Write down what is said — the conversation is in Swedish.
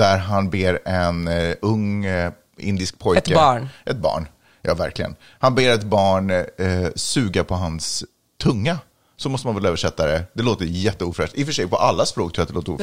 där han ber en eh, ung eh, indisk pojke. Ett barn. Ett barn, ja verkligen. Han ber ett barn suga på hans tunga. Så måste man väl översätta det. Det låter jätteofräscht. I och för sig på alla språk tror jag att det låter ofräscht.